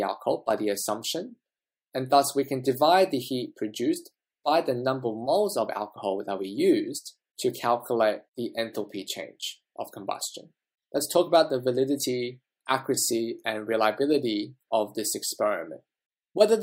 alcohol, by the assumption. And thus we can divide the heat produced by the number of moles of alcohol that we used to calculate the enthalpy change of combustion. Let's talk about the validity, accuracy, and reliability of this experiment. Whether the